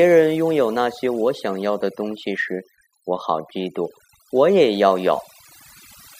人拥有那些我想要的东西时，我好嫉妒，我也要有。